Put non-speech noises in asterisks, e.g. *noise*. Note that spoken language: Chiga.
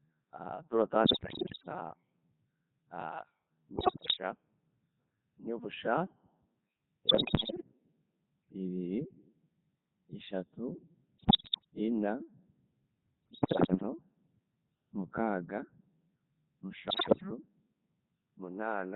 *hesitation* turatandikaniisa na busha, *hesitation* nibusha, emwe, ibiri, ishatu, ina, itaano, mukaaga, mushanju, munaana,